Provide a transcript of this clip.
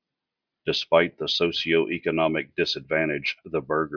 Despite the socio-economic disadvantage, the Burghers